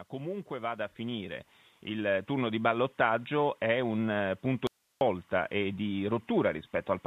comunque vada a finire il turno di ballottaggio è un eh, punto svolta e di rottura rispetto al